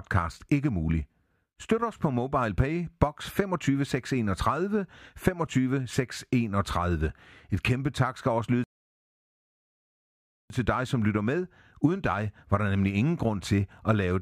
podcast ikke mulig. Støt os på MobilePay, box 25631, 25631. Et kæmpe tak skal også lyde til dig, som lytter med. Uden dig var der nemlig ingen grund til at lave